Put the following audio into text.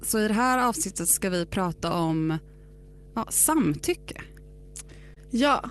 så i det här avsnittet ska vi prata om ja, samtycke. Ja.